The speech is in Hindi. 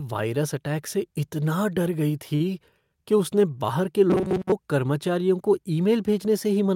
वाइरस अटैक से इतना डर गई थी कि उसने बाहर के लोगों को कर्मचारियों को ईमेल भेजने से ही